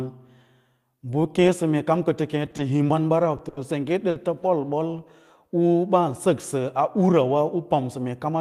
bo keẽsə mee kam kətə keme tə himan ɓa rau tə sengge ɗə ta bol-ɓol u baa səksə a urawa pamsə mee kama